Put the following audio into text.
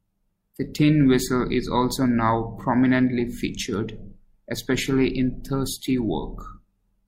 The tin whistle is also now prominently featured, especially in Thirsty Work.